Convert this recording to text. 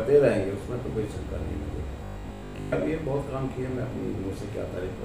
करते रहेंगे उसमें तो कोई शंका नहीं मुझे किया भी है बहुत काम किया मैं अपनी मुँह से क्या तारीफ